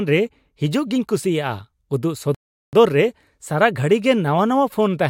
ᱨᱮ ᱦᱤᱡᱩᱜᱤᱧ ᱠᱩᱥᱤᱭᱟᱜᱼᱟ ᱾ ᱩᱫᱩᱜ ᱥᱚᱫᱚᱨᱨᱮ ᱥᱟᱨᱟ ᱜᱷᱩᱲᱤᱜᱮ ᱱᱟᱣᱟ ᱱᱟᱣᱟ ᱯᱷᱳᱱ